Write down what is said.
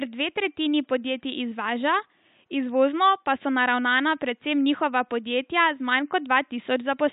dve tretjini podjetij izvaža, izvozno pa so naravnana predvsem njihova podjetja z manj kot dva tisoč